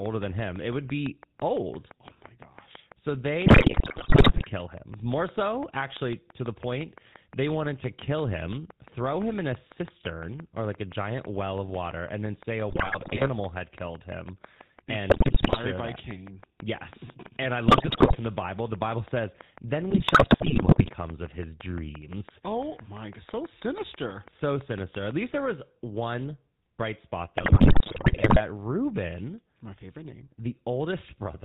older than him, it would be old. Oh my gosh. So they plotted to kill him. More so, actually, to the point, they wanted to kill him, throw him in a cistern or like a giant well of water, and then say a wild animal had killed him. And inspired by that. Cain. Yes. And I love this quote from the Bible. The Bible says, Then we shall see what becomes of his dreams. Oh my God. So sinister. So sinister. At least there was one bright spot, though, in this story, in that Reuben, my favorite name, the oldest